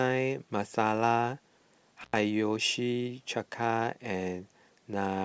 Chana Masala Hiyashi Chuka and